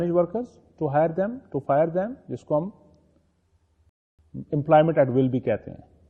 workers, to hire them, to fire them, which we employment at will be